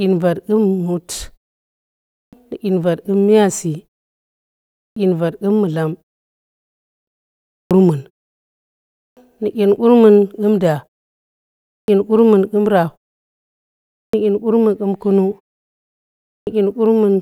dyin vat qum mut. nu dyin vat qum myazi. dyin vat qum mudlam. qurmin. nu dyin vat qurmin qun nda. dyin vat qurmin qun rap. dyin vat qurmin qun kunung. dyin vat qurmin